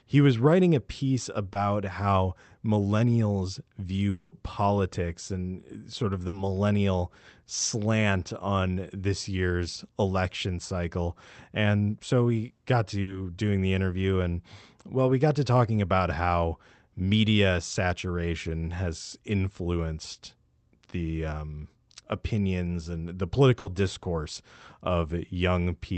He was writing a piece about how millennials view politics and sort of the millennial slant on this year's election cycle. And so we got to doing the interview and well, we got to talking about how media saturation has influenced the um, opinions and the political discourse of young